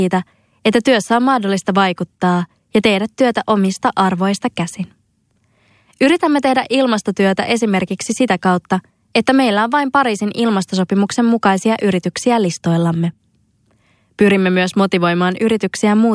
että työssä on mahdollista vaikuttaa ja tehdä työtä omista arvoista käsin. Yritämme tehdä ilmastotyötä esimerkiksi sitä kautta, että meillä on vain Pariisin ilmastosopimuksen mukaisia yrityksiä listoillamme. Pyrimme myös motivoimaan yrityksiä